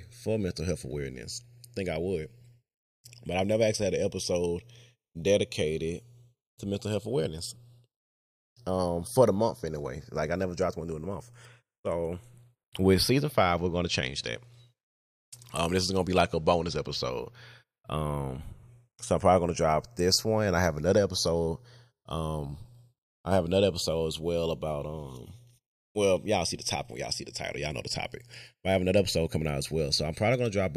for mental health awareness. think I would. But I've never actually had an episode dedicated to mental health awareness. Um, for the month anyway. Like I never dropped one during the month. So with season five, we're gonna change that. Um, this is gonna be like a bonus episode. Um, so I'm probably gonna drop this one. I have another episode. Um, I have another episode as well about um well, y'all see the top one, y'all see the title, y'all know the topic. But I have another episode coming out as well, so I'm probably gonna drop